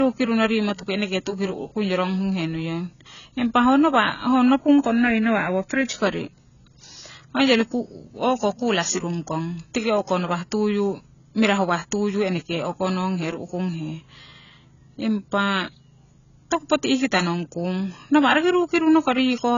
ruu kiruno rimo tuku tu'ki ru'kunyo ronguhunghe nuiyong. Impa ho nawa' nopung kong noi nawa' ongyori fridge or cooler sirung kong tiki mirahu wah tuyu eneke o'kononghe ru'kunghe. Impa toku poti ihkita nongkung nawa' roki ruu kiruno kori